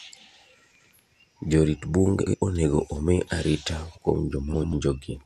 Jorit bunge onego omi arita kuom joma monjo gi.